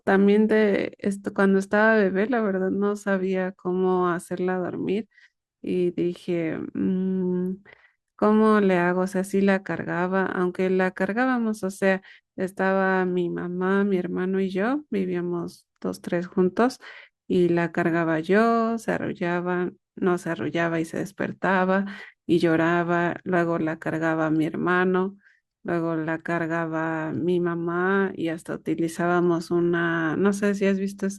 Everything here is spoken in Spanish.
también de esto, cuando estaba bebé, la verdad no sabía cómo hacerla dormir y dije, "Mm, ¿Cómo le hago? O sea, sí la cargaba, aunque la cargábamos, o sea, estaba mi mamá, mi hermano y yo, vivíamos dos tres juntos y la cargaba yo, se arrullaba, no se arrullaba y se despertaba y lloraba, luego la cargaba mi hermano, luego la cargaba mi mamá y hasta utilizábamos una, no sé si has visto